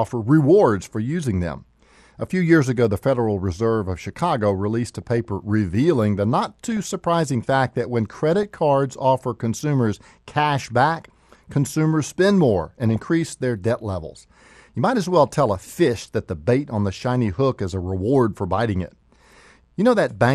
offer rewards for using them. A few years ago, the Federal Reserve of Chicago released a paper revealing the not too surprising fact that when credit cards offer consumers cash back, consumers spend more and increase their debt levels. You might as well tell a fish that the bait on the shiny hook is a reward for biting it. You know that bank